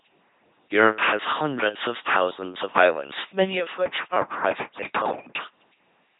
Europe has hundreds of thousands of islands many of which are privately owned.